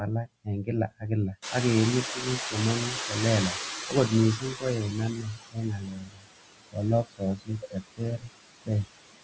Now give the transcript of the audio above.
kewalak en kila ak kila, ak kerib tuguk che mongu che lelach, okot missing ko en ane en ng'alek ab koloksosiek che terter.